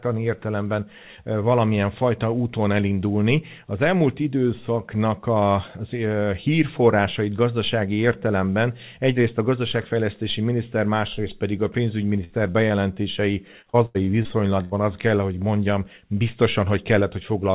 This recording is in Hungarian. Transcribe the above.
értelemben eh, valamilyen fajta úton elindulni. Az elmúlt időszaknak a, az, eh, hírforrásait gazdasági értelemben egyrészt a gazdaságfejlesztési miniszter, másrészt pedig a pénzügyminiszter bejelentései hazai viszonylatban az kell, hogy mondjam, biztosan, hogy kellett, hogy